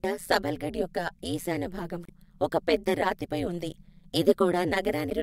సబల్ఘఢ్ యొక్క ఈశాన్య భాగంలో ఒక పెద్ద రాతిపై ఉంది, ఇది కూడా నగరానికి పేరు